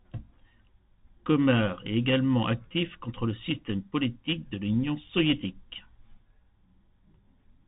Komar est également actif contre le système politique de l'Union soviétique.